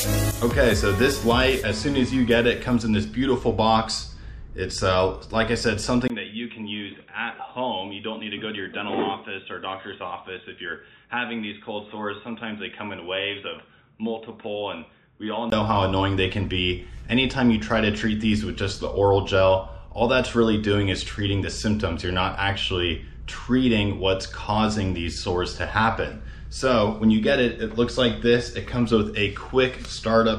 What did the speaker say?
Okay, so this light, as soon as you get it, comes in this beautiful box. It's, uh, like I said, something that you can use at home. You don't need to go to your dental office or doctor's office if you're having these cold sores. Sometimes they come in waves of multiple, and we all know how annoying they can be. Anytime you try to treat these with just the oral gel, all that's really doing is treating the symptoms. You're not actually treating what's causing these sores to happen. So when you get it, it looks like this. It comes with a quick startup